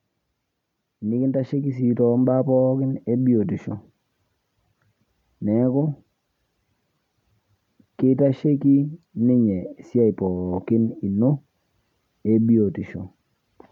nikintashieki sii toombaa pookin ebiotisho neaku kitashieyieki ninye eaiai pookin ino ebiotisho.